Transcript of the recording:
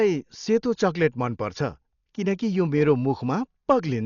सेतो चकलेट मन पर्छ किनकि यो मेरो मुखमा पग्लिन्छ।